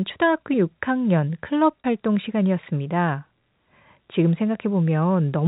초등학교 6학년 클럽 활동 시간이었습니다. 지금 생각해보면